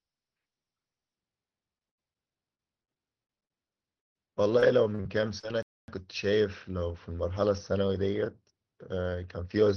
والله لو من كام سنة كنت شايف لو في المرحلة الثانوي ديت آه، كان في